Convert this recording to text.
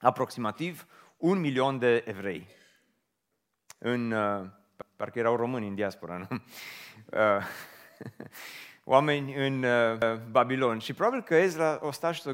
Aproximativ un milion de evrei. În, ehm, parcă erau români în diaspora, nu? oameni în uh, Babilon. Și probabil că Ezra o sta și s-a